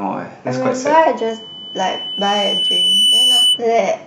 I remember I just like buy a drink then after that